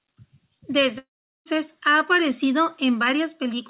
Desde entonces ha aparecido en varias películas